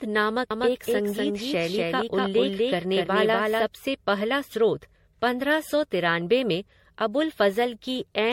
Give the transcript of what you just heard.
नामक एक संगीत शैली का उल्लेख करने वाला सबसे पहला स्रोत पंद्रह सौ तिरानबे में अबुल फ़ज़ल की